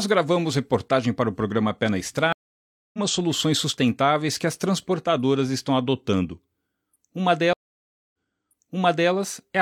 gravamos reportagem para o programa Pé na Estrada algumas soluções sustentáveis que as transportadoras estão adotando. Uma delas é